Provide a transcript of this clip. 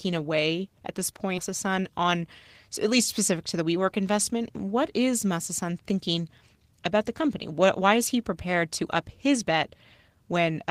away at this point Masasan on, at least specific to the WeWork investment, what is Masasan thinking about the company? What, why is he prepared to up his bet when